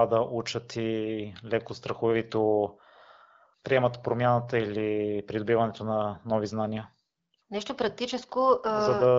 да учат и леко страховито приемат промяната или придобиването на нови знания? Нещо практическо. А... За да